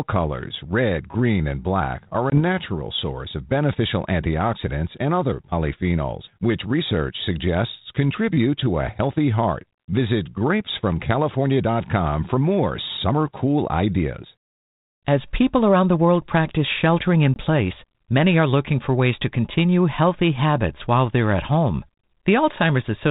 colors, red, green, and black, are a natural source of beneficial antioxidants and other polyphenols, which research suggests contribute to a healthy heart. Visit grapesfromcalifornia.com for more summer cool ideas. As people around the world practice sheltering in place, many are looking for ways to continue healthy habits while they're at home. The Alzheimer's